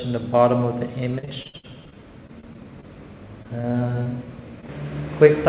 the bottom of the image. And um, quick